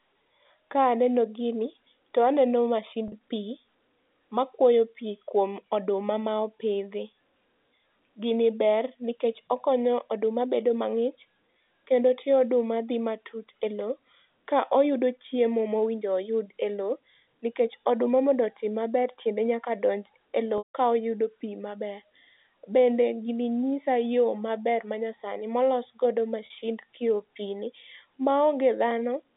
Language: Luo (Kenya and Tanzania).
Ka aneno gini, to aneno masind pi makuoyo pi kuom oduma ma opidhi. Gini ber nikech okonyo oduma bedo mang'ich, kendo tie oduma dhi matut elo ka oyudo chiemo mowinjo oyud elo, nikech oduma mondo otim maber, tiende nyaka donj elo ka oyudo pi maber. Bende gini nyisa yo maber manyasani molos godo masind kiro pi ni maonge dhano